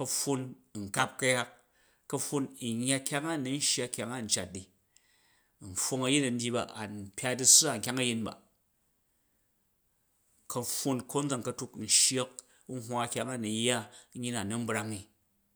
Ka̱pffun n kap ku̱yak, ka̱pffun nyya kyang a u nun shya kyang a̱ n cat i npfong a̱yin a̱ n dyi ba an kpya du̱ssu an kyang a̱yin ba, ka̱pffun, konzan ka̱tuk ku n sshak n hwa kyang a nu yya nyi na nu n brangi